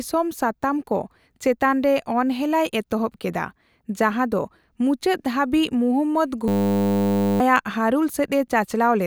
ᱫᱤᱥᱚᱢ ᱥᱟᱛᱟᱢ ᱠᱚ ᱪᱮᱛᱟᱱ ᱨᱮ ᱚᱱᱦᱮᱞᱟᱭ ᱮᱛᱚᱦᱵ ᱠᱮᱫᱟ ᱡᱟᱦᱟ ᱫᱚ ᱢᱩᱪᱟᱹᱫ ᱦᱟᱵᱤᱡ ᱢᱩᱦᱚᱢᱢᱚᱫ ᱟᱭᱟᱜ ᱦᱟᱨᱩᱞ ᱥᱮᱫ ᱮ ᱪᱟᱪᱞᱟᱣ